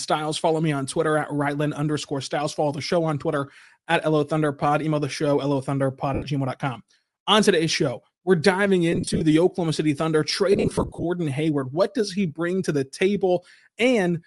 Styles. Follow me on Twitter at Ryland underscore Styles. Follow the show on Twitter at LO Thunderpod. Email the show, LOThunderpod gmail.com. On today's show, we're diving into the Oklahoma City Thunder trading for Gordon Hayward. What does he bring to the table? And